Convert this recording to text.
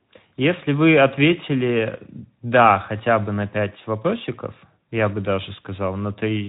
Если вы ответили «да» хотя бы на пять вопросиков, я бы даже сказал, на три,